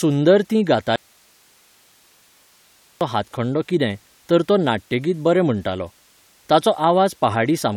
सुंदर तीं गातालीं, हातखंडो कितें, तर तो नाट्यगीत बरें म्हणटालो. ताचो आवाज पहाडी सामको